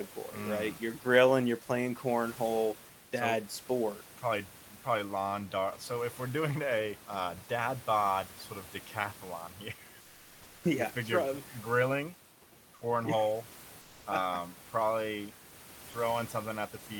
category, mm. right? You're grilling, you're playing cornhole, dad so sport. Probably, probably lawn dart. So if we're doing a uh, dad bod sort of decathlon here, yeah, figure probably. grilling, cornhole, um, probably throwing something at the